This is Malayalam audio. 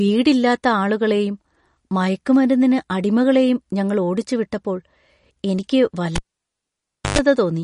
വീടില്ലാത്ത ആളുകളെയും, മയക്കുമരുന്നിന് അടിമകളെയും ഞങ്ങൾ ഓടിച്ചുവിട്ടപ്പോൾ എനിക്ക് തോന്നി.